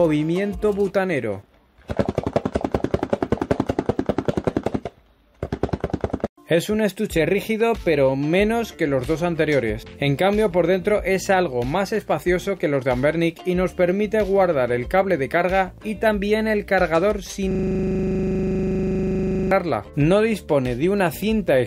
movimiento butanero. Es un estuche rígido pero menos que los dos anteriores. En cambio por dentro es algo más espacioso que los de ambernick y nos permite guardar el cable de carga y también el cargador sin cerrarla. No dispone de una cinta